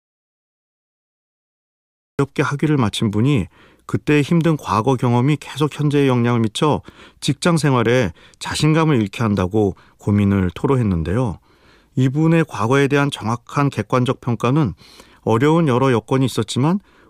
것이죠. 어렵게 학위를 마친 분이 그때의 힘든 과거 경험이 계속 현재에 영향을 미쳐 직장 생활에 자신감을 잃게 한다고 고민을 토로했는데요. 이분의 과거에 대한 정확한 객관적 평가는 어려운 여러 여건이 있었지만